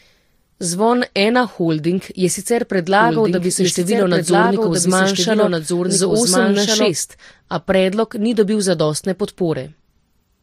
Zvon Ena Holding je sicer predlagal, da bi se število nadzornikov zmanjšalo z osem na šest, a predlog ni dobil zadostne podpore.